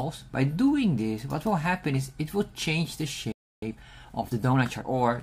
By doing this, what will happen is it will change the shape of the donut chart or